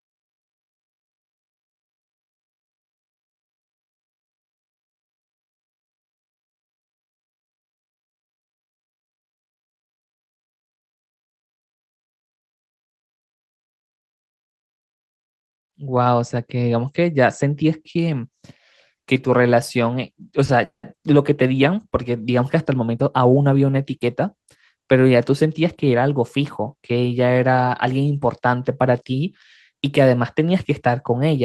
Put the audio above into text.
Wow, o sea que digamos que ya sentías que, que tu relación, eh, o sea, lo que te digan, porque digamos que hasta el momento aún no había una etiqueta, pero ya tú sentías que era algo fijo, que ella era alguien importante para ti y que además tenías que estar con ella,